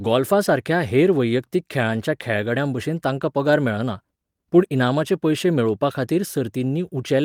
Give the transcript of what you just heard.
गॉल्फासारक्या हेर वैयक्तीक खेळांच्या खेळगड्यांभशेन तांकां पगार मेळना. पूण इनामाचे पयशे मेळोवपाखातीर सर्तींनी उंचेल्या